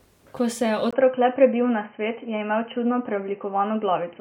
Ko se je otrok le prebil na svet, je imel čudno preoblikovano glavico.